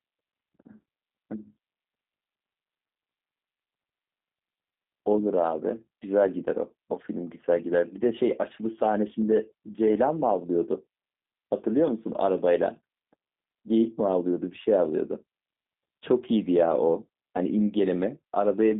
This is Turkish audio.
Olur abi. Güzel gider o. O film güzel gider. Bir de şey açılış sahnesinde Ceylan mı avlıyordu? Hatırlıyor musun arabayla? Geyik mi avlıyordu? Bir şey avlıyordu. Çok iyiydi ya o. Hani imgeleme. Arabaya